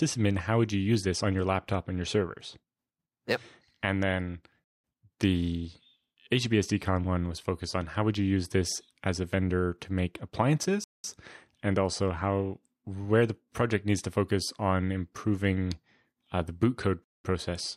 sysadmin, how would you use this on your laptop and your servers? Yep. And then the Asia BSDCon one was focused on how would you use this as a vendor to make appliances, and also how where the project needs to focus on improving uh, the boot code process